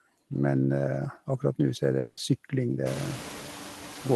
Men akkurat nå så er sykling det